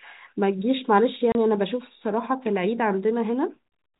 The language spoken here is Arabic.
ما تجيش معلش يعني انا بشوف الصراحه في العيد عندنا هنا